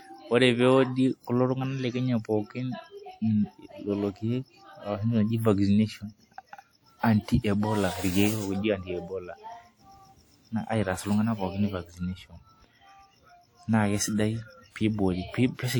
Ore peudi kulo tung'anak le Kenya pookin le kiek enoshi naji vaksineshen anti ebola naa aitaas iltung'anak pookin vaksineshon naa kesidai peesiokini